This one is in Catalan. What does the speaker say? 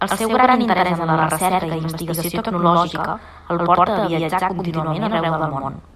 El seu gran interès en la recerca i investigació tecnològica el porta a viatjar contínuament arreu del món.